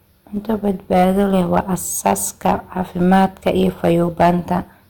Cunto badbaado leh waa aasaaska caafimaadka iyo fayoobaanta.